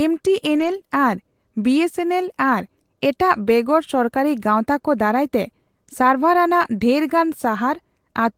MTNL ᱟᱨ BSNL ᱟᱨ ᱮᱴᱟᱜ ᱵᱮᱜᱚᱨ ᱥᱚᱨᱠᱟᱨᱤ ᱜᱟᱣᱛᱟ ᱠᱚ ᱫᱟᱨᱟᱭᱛᱮ ᱥᱟᱨᱵᱷᱟᱨ ᱟᱱᱟᱜ ᱰᱷᱮᱨᱜᱟᱱ ᱥᱟᱦᱟᱨ, ᱟᱹᱛᱩ